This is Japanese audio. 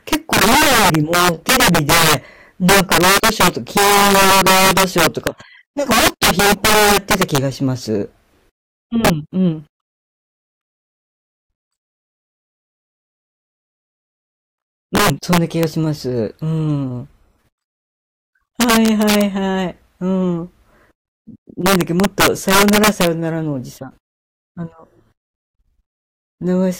結構今よりもテレビで、なんかロードショーと、金曜ロードショーとか、なんかもっと頻繁にやってた気がします。うん、うん、うん、そんな気がします。うん。はいはいはい。うん。なんだっけ、もっと、さよならさよならのおじさん。あの、名前す